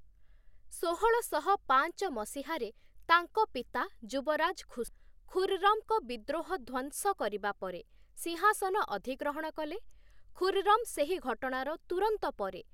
ଷୋହଳଶହ ପାଞ୍ଚ ମସିହାରେ ତାଙ୍କ ପିତା ଯୁବରାଜ ଖୁସ୍ରୁ, ଖୁର୍‌ରମ୍‌ଙ୍କ ବିଦ୍ରୋହ ଧ୍ୱଂସ କରିବା ପରେ ସିଂହାସନ ଅଧିଗ୍ରହଣ କଲେ, ଖୁର୍‌ରମ୍‌ ସେହି ଘଟଣାର ତୁରନ୍ତ ପରେ